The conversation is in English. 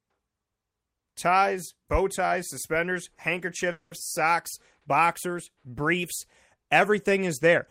ties, bow ties, suspenders, handkerchiefs, socks, boxers, briefs. Everything is there.